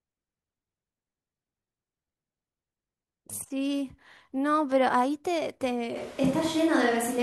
Sí, no, pero ahí te, te está lleno de brasileros